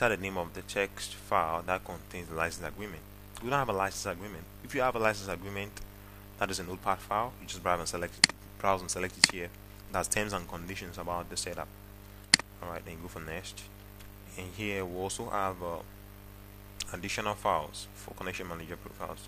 the name of the text file that contains the license agreement. We don't have a license agreement. If you have a license agreement that is a notepad file, you just browse and select browse and select it here. That's terms and conditions about the setup. Alright, then go for next. And here we also have uh, additional files for connection manager profiles.